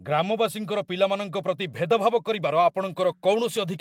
ଗ୍ରାମବାସୀଙ୍କର ପିଲାମାନଙ୍କ ପ୍ରତି ଭେଦଭାବ କରିବାର ଆପଣଙ୍କର କୌଣସି